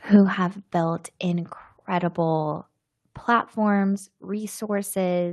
who have built incredible platforms, resources,